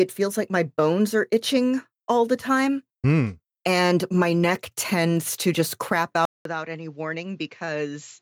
it feels like my bones are itching all the time. Mm. And my neck tends to just crap out without any warning because